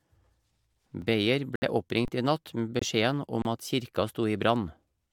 Beyer ble oppringt i natt med beskjeden om at kirka sto i brann.